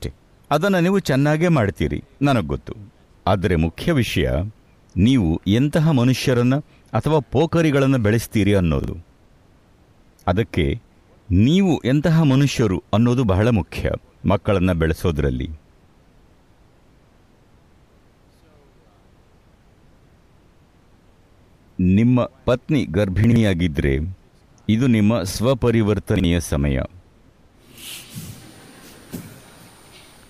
ಅದನ್ನು ನೀವು ಚೆನ್ನಾಗೇ ಮಾಡ್ತೀರಿ ನನಗೆ ಗೊತ್ತು ಆದರೆ ಮುಖ್ಯ ವಿಷಯ ನೀವು ಎಂತಹ ಮನುಷ್ಯರನ್ನು ಅಥವಾ ಪೋಖರಿಗಳನ್ನು ಬೆಳೆಸ್ತೀರಿ ಅನ್ನೋದು ಅದಕ್ಕೆ ನೀವು ಎಂತಹ ಮನುಷ್ಯರು ಅನ್ನೋದು ಬಹಳ ಮುಖ್ಯ ಮಕ್ಕಳನ್ನು ಬೆಳೆಸೋದ್ರಲ್ಲಿ ನಿಮ್ಮ ಪತ್ನಿ ಗರ್ಭಿಣಿಯಾಗಿದ್ದರೆ ಇದು ನಿಮ್ಮ ಸ್ವಪರಿವರ್ತನೆಯ ಸಮಯ